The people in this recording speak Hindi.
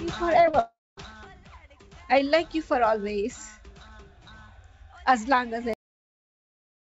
you forever. I like you for always. As long as I